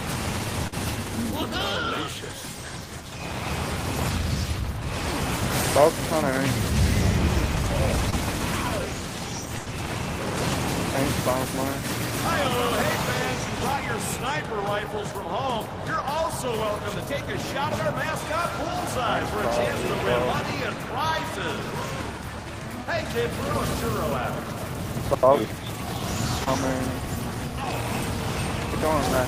Focus on Thanks, Bob Mine. Hi-oh, hey fans, you brought your sniper rifles from home. You're also welcome to take a shot at our mascot Bullseye for a chance to win money and prizes. Hey kids, throw a churro out. Salt. coming. We're doing man?